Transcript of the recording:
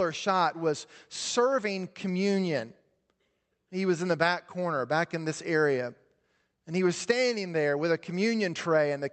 shot was serving communion. He was in the back corner, back in this area. And he was standing there with a communion tray, and the